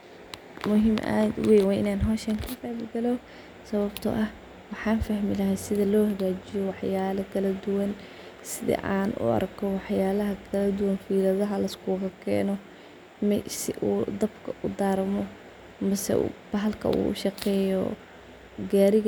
Muhim ad uweyn way in an howshan kaqeb galo, sababto ah waxan fahmi lahaa sida lohagajiyo waxyala kaladuwan sidi an uarko waxyalaha kaladuwan sidi liskukakeno dabka uadarmo mise bahalka ushaqeyo garigan